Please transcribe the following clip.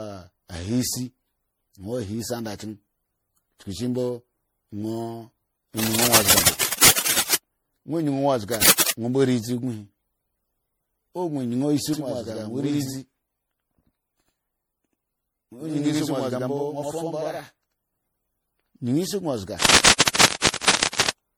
ha isi won haisi onda chen won ha isi chukushimbo won yin won aga mbo won yin wo zga won mbo rizi won ri zi oboh hi, won yin si gonaga mbo won fa ombara yum isi gon zga